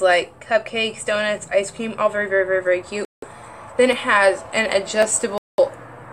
like, cupcakes, donuts, ice cream, all very, very, very, very cute. Then it has an adjustable